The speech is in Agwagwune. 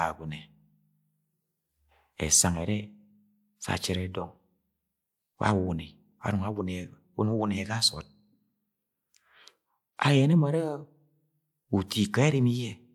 Agwagine ẹsang ẹrẹ sẹ achẹrẹ dọng bẹ awuwuni ba anong awuni yẹ wu unong uwuni ye ga sọọd. Ayẹnẹ mọ arẹ uto ikọ yẹ ẹrimi yẹ